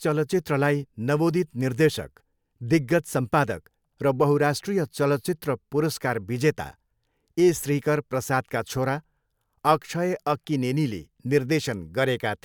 चलचित्रलाई नवोदित निर्देशक, दिग्गज सम्पादक र बहुराष्ट्रिय चलचित्र पुरस्कार विजेता ए श्रीकर प्रसादका छोरा अक्षय अक्किनेनीले निर्देशन गरेका